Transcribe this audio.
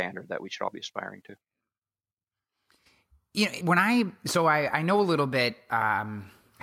standard that we should all be aspiring to you know when i so i i know a little bit um,